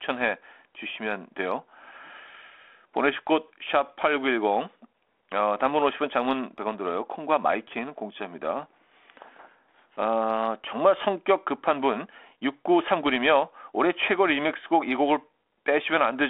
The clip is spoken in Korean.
추천해 주시면 돼요. 보내실 곳 샵8910 어, 단문 50원 장문 100원 들어요. 콩과 마이킹 공짜입니다. 어, 정말 성격 급한 분 6939이며 올해 최고 리믹스곡 이 곡을 빼시면 안